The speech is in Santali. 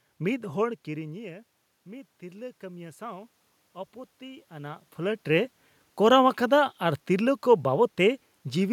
ᱢᱤᱫ ᱦᱚᱲ ᱠᱤᱨᱤᱧᱤᱭᱟᱹ ᱢᱤᱫ ᱛᱤᱨᱞᱟᱹ ᱠᱟᱹᱢᱤᱭᱟᱹ ᱥᱟᱶ ᱟᱯᱚᱛᱛᱤ ᱟᱱᱟᱜ ᱯᱷᱞᱟᱨᱴᱮ ᱠᱚᱨᱟᱣ ᱟᱠᱟᱫᱟ ᱟᱨ ᱛᱤᱨᱞᱟᱹ ᱠᱚ ᱵᱟᱵᱚᱫᱛᱮ ᱡᱤᱣᱤᱭ